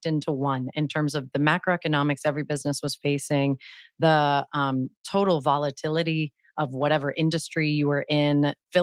into one in terms of the macroeconomics every business was facing, the um, total volatility of whatever industry you were in, fill